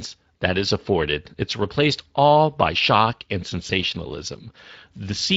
that is afforded. It's replaced all by shock and sensationalism. The scenes